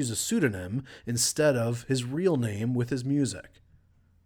use a pseudonym instead of his real name with his music